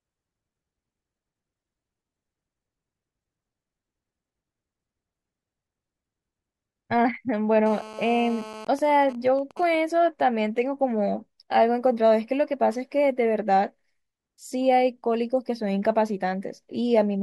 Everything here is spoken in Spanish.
Ah, bueno, em, o sea, yo con eso también tengo como algo encontrado. Es que lo que pasa es que de verdad sí hay cólicos que son incapacitantes y a mí